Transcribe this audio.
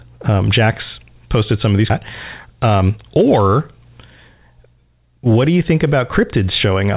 Um, Jack's posted some of these chat. Um, or what do you think about cryptids showing